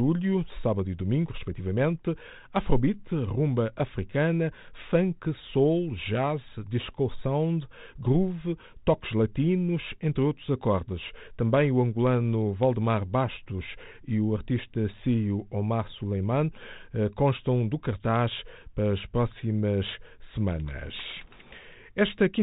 julho, sábado e domingo, respectivamente, afrobeat, rumba africana, funk, soul, jazz, disco sound, groove, toques latinos, entre outros acordes. Também o angolano Valdemar Bastos e o artista CEO Omar Suleiman eh, constam do cartaz para as próximas semanas. Esta